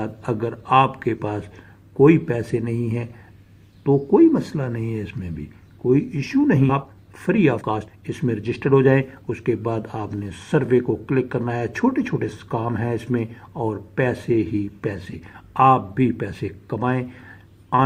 बाद अगर आपके पास कोई पैसे नहीं हैं तो कोई मसला नहीं है इसमें भी कोई इशू नहीं आप फ्री ऑफ कास्ट इसमें रजिस्टर्ड हो जाएं उसके बाद आपने सर्वे को क्लिक करना है छोटे छोटे काम हैं इसमें और पैसे ही पैसे आप भी पैसे कमाएं